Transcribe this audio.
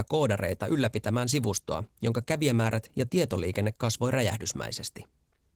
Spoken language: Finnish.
koodareita ylläpitämään sivustoa, jonka kävijämäärät ja tietoliikenne kasvoi räjähdysmäisesti.